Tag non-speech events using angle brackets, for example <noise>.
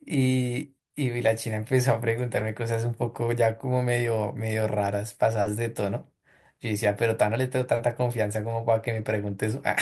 y, y la china empezó a preguntarme cosas un poco ya como medio, medio raras, pasadas de tono. Yo decía, pero tan no le tengo tanta confianza como para que me pregunte eso. <laughs>